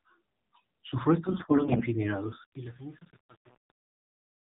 Sus restos fueron incinerados, y las cenizas se esparcieron por debajo del Hollywood